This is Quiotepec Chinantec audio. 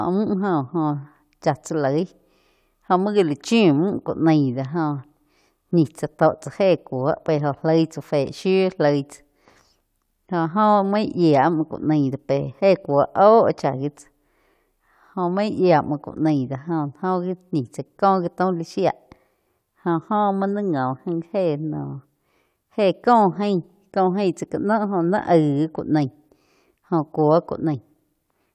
múh joh óh chá tsá loig jóh muo gá la chiu muo ku naí do jo ñi tsá tó tsá éh kúo pe jo loi tsá fé shiu loi tsá jóh óh main yía áh múoo ku nai do pé éh kuo óh chá gi tsá jó main yía muo ku naí do joh, óh gi ñih tsá vó gi taum li shía jó óh múo ni ngi múh héh noh có gain koo gain tsii ka noh go naig aíh ku nai jo cuo ku naih